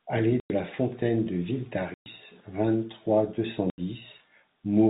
Allée la Fontaine de Villedaris, vingt-trois, deux cent dix